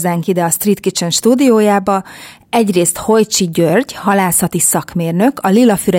hozzánk ide a Street Kitchen stúdiójába. Egyrészt Hojcsi György, halászati szakmérnök, a Füredi